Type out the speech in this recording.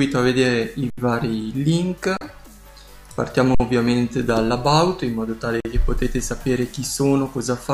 a vedere i vari link, partiamo ovviamente dall'about in modo tale che potete sapere chi sono, cosa